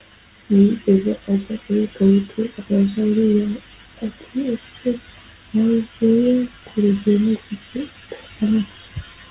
ntiyigeze ajya iwe Dawidi abaza Uriya ati ese ntuvuye ku rugendo Kuki utamanutse